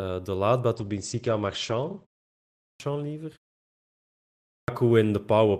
Eh, de Laat, Batu Marchand. Marchand liever. Lukaku en De Pauw op